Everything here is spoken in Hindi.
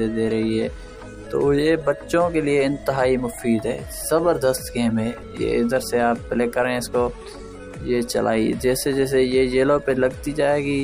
दे रही है तो ये बच्चों के लिए इंतहाई मुफीद है ज़बरदस्त गेम है ये इधर से आप प्ले करें इसको ये चलाइए जैसे जैसे ये येलो पे लगती जाएगी